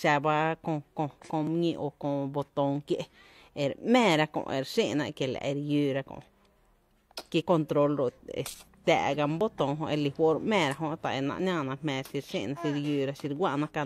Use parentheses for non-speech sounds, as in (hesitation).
xaba kö (hesitation) kö my ñí o botón kié’ e re ‘mⱥⱥra kö’ e re xë’na kiela’ ere llóra kö’ ki control jö ba e jmⱥⱥ xi ‘náána e re xena e re lloo ra xi re guä’na